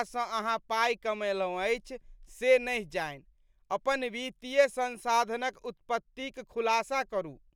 अहाँ पाइ कमयलहुँ अछि से नहि जानि? अपन वित्तीय संसाधनक उत्पत्तिक खुलासा करू ।